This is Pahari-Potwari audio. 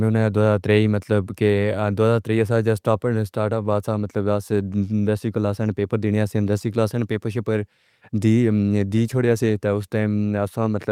میو نے دوہزار تریہی مطلب کہ دوہزار تریہی سال جیسٹ اپ انڈس اسٹارٹ اپ والا مطلب آسے دسویں کلاس آنے پیپر دینیا سی دسویں کلاس آنے پیپر شئیر کر دی چھوڑیا سی تے اوس ٹائم میں آسا مطلب